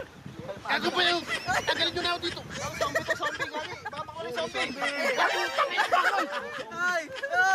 Gago pa yung